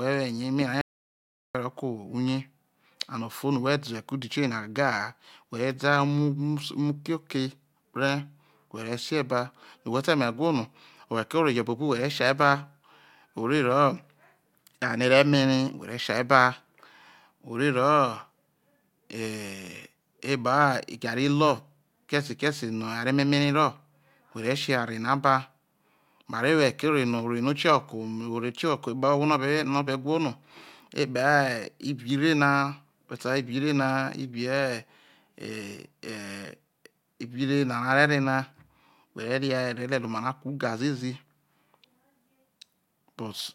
wo eyao emera ro̠ ke̠ owhe uye and ufo no̠ whe da oghe̠re̠ ke̠ udi otioye na ha gagaha whe ro̠ dae whe re umutho oke ore whe̠ re̠se ba no̠ whe̠ te muho̠ egwo no̠ o̠ghe̠re̠ ke̠ ore jo̠ bobu whe̠ re sea ba ore woho eware no̠e re̠ mere where sai ba ore roho eee epa garri lo ke̠se̠ keseno no̠ eware memere ro whe̠re̠ se eware yena ba mare wooghe̠re̠ re ore no okieho ke epao ohwo no obe obe who no epao ibi ire na whe sa re ibi ire na ibiee eh eh ibi ire no a re re na whe̠ re̠ rea letel oma na kru ga ziezi but